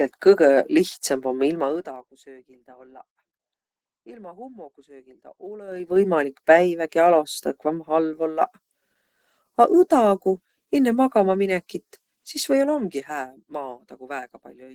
kõgõ lihtsämb om ilma õdagusöögildäq ollaq. Ilma hummogusöögildaq olõ-i võimalik päivägiq alostaq, õkva om halv ollaq. Aq õdagu inne magamaminekit, sis või-ollaq omgi hää maadaq, ku väega pall'o ei